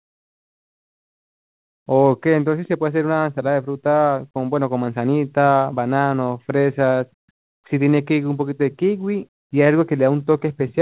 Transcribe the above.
Ok, entonces se puede hacer una ensalada de fruta con, bueno, con manzanita, banano, fresas. Si tiene kiwi, un poquito de kiwi y algo que le da un toque especial,